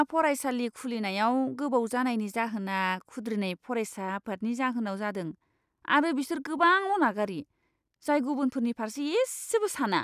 फरायसालि खुलिनायाव गोबाव जानायनि जाहोना खुद्रिनाय फरायसा आफादनि जाहोनाव जादों आरो बिसोर गोबां अनागारि, जाय गुबुनफोरनि फारसे इसेबो साना।